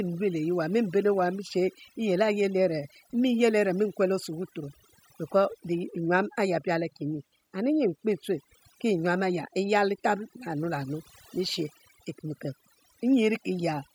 ne leyi e'wa, mi ben e'yaka e'wa a're mmikue le osue wuturo because nyuam ayi apiale akimi, mi nyi mkpe tue ki nyuam ayu e'yal e'tab le anu le anu, le e'shey e'kenme kem nyi ye e'pomo